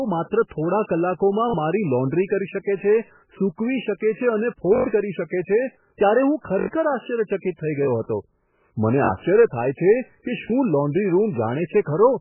માત્ર થોડા કલાકોમાં મારી લોન્ડ્રી કરી શકે છે, સૂકવી શકે છે અને ફોલ્ડ કરી શકે છે ત્યારે હું ખરેખર આશ્ચર્યચકિત થઈ ગયો હતો. મને આશ્ચર્ય થાય છે કે શું લોન્ડ્રી રૂમ જાણે છે ખરો